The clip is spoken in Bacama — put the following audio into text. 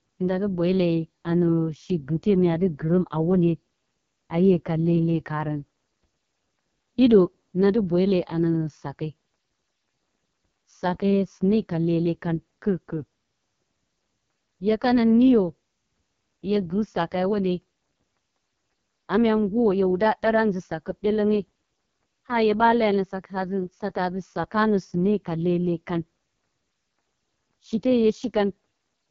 Nda dɨb bweele a nǝ shi kɨrte mya dɨ gɨrǝ hwoɗye a 'ye ka lele karǝn. Hiɗǝ na dɨ bweele a nǝ sake, sake sɨne ka lele kan kɨr-kɨr. Hye kana niyo hye gɨr sake a hwoɗye, a mya nggurǝ hye wudǝ a ɗara nzǝ-sakǝ ɓyelǝnge, a hye ɓa leyo a nǝ satǝ atɨ, sakanǝ sine ka lele kan, shite hye shi kan,